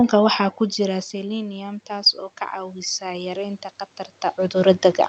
waxaa ku jira selenium, taas oo ka caawisa yaraynta khatarta cudurada